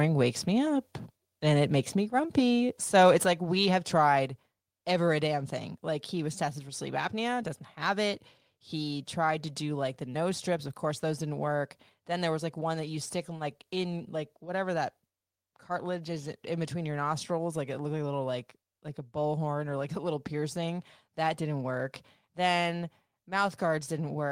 wakes me up and it makes me grumpy. So it's like we have tried ever a damn thing. Like he was tested for sleep apnea, doesn't have it. He tried to do like the nose strips. Of course, those didn't work. Then there was like one that you stick them like in like whatever that cartilage is in between your nostrils. Like it looked like a little like like a bullhorn or like a little piercing. That didn't work. Then mouth guards didn't work.